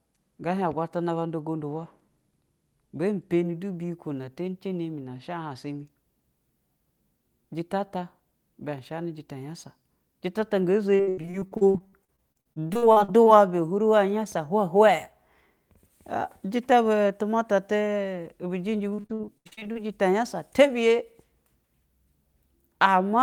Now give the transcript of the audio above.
Nga agwatana ba nda gondu bwɛ bɛ peni du biyikwo na tɛnicha nɛ mi, na shɛ a shahɛ jɛta nyasa, jɛta ta ngɛ zɛni biyikwo duwa, duwa ibɛ, aha jɛtaa tu mata bɛjɛnji tu i shɛ jata nyasa tabiyɛ. Aḿa